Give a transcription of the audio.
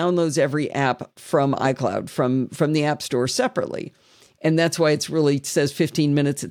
downloads every app from iCloud, from, from the App Store separately. And that's why it's really it says 15 minutes.